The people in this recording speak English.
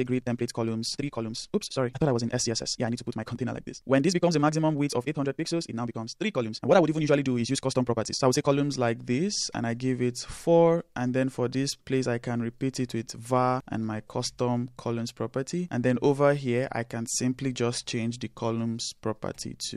grid template columns, three columns Oops, sorry. I thought I was in SCSS. Yeah, I need to put my container like this. When this becomes a maximum width of 800 pixels, it now becomes three columns. And what I would even usually do is use custom properties. So I would say columns like this, and I give it four. And then for this place, I can repeat it with var and my custom columns property. And then over here, I can simply just change the columns property